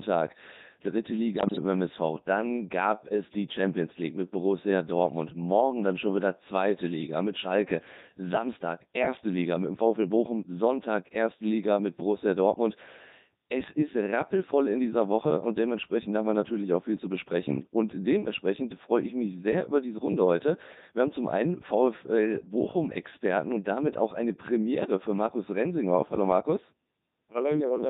Montag, dritte Liga mit dem MSV. Dann gab es die Champions League mit Borussia Dortmund. Morgen dann schon wieder zweite Liga mit Schalke. Samstag erste Liga mit dem VfL Bochum. Sonntag erste Liga mit Borussia Dortmund. Es ist rappelvoll in dieser Woche und dementsprechend haben wir natürlich auch viel zu besprechen. Und dementsprechend freue ich mich sehr über diese Runde heute. Wir haben zum einen VfL Bochum-Experten und damit auch eine Premiere für Markus Rensinghoff. Hallo Markus. Hallo in die Runde.